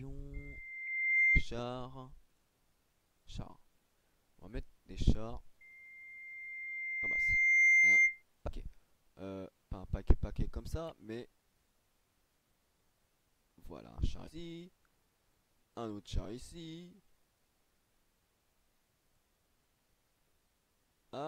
avion... Char... Char. On va mettre des chars... Comme ça. Un paquet. Euh, pas un paquet paquet comme ça, mais... Voilà, un char ici. Un autre char ici. Ah,